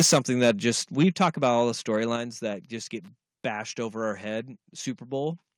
is something that just we've talked about all the storylines that just get bashed over our head Super Bowl.